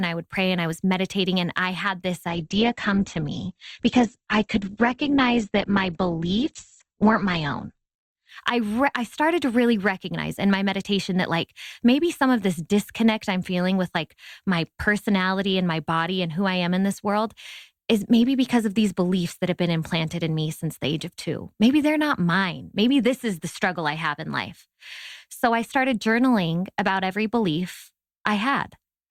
I would pray and I was meditating. And I had this idea come to me because I could recognize that my beliefs weren't my own. I re- I started to really recognize in my meditation that like maybe some of this disconnect I'm feeling with like my personality and my body and who I am in this world is maybe because of these beliefs that have been implanted in me since the age of two. Maybe they're not mine. Maybe this is the struggle I have in life. So I started journaling about every belief I had